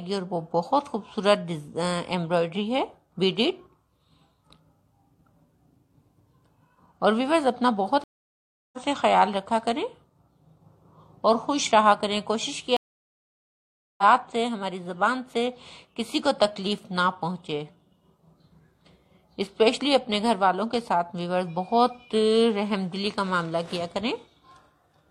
گی اور وہ بہت خوبصورت ایمبرائڈری uh, ہے بیڈڈ اور ویورز اپنا بہت سے خیال رکھا کریں اور خوش رہا کریں کوشش کیا ذات سے ہماری زبان سے کسی کو تکلیف نہ پہنچے اسپیشلی اپنے گھر والوں کے ساتھ ویورز بہت رحم دلی کا معاملہ کیا کریں